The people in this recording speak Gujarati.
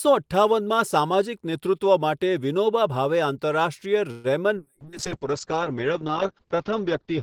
અઠ્ઠાવનમાં સામાજિક નેતૃત્વ માટે વિનોબા ભાવે આંતરરાષ્ટ્રીય રેમન મેગ્સેસે પુરસ્કાર મેળવનાર પ્રથમ વ્યક્તિ